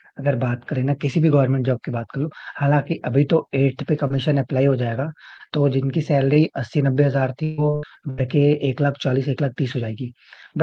अगर बात करें ना किसी भी गवर्नमेंट जॉब की बात कर लो हालांकि अभी तो एट्थ पे कमीशन अप्लाई हो जाएगा तो जिनकी सैलरी अस्सी नब्बे हजार थी वो बढ़ के एक लाख चालीस एक लाख तीस हो जाएगी